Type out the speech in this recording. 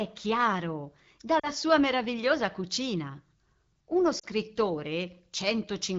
è chiaro, dalla sua meravigliosa cucina. Uno scrittore, 150